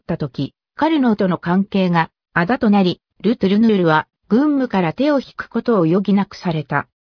た時、カルノーとの関係があだとなり、ルトゥルヌールは軍務から手を引くことを余儀なくされた。